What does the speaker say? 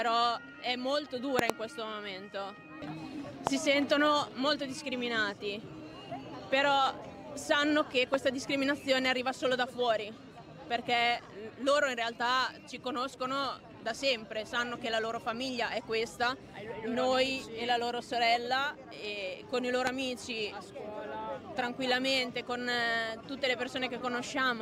però è molto dura in questo momento. Si sentono molto discriminati, però sanno che questa discriminazione arriva solo da fuori, perché loro in realtà ci conoscono da sempre sanno che la loro famiglia è questa, noi amici. e la loro sorella, e con i loro amici, tranquillamente, con eh, tutte le persone che conosciamo,